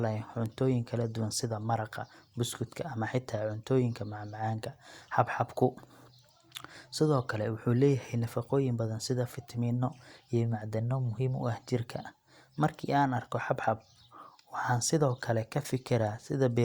cuntooyin kala duwan sida maraqa, buskudka ama xitaa cuntooyinka macmacaanka. Xabxabku sidoo kale wuxuu leeyahay nafaqooyin badan sida fiitamiinno iyo macdano muhiim u ah jidhka. Markii aan arko xabxab, waxaan sidoo kale ka fikiraa sida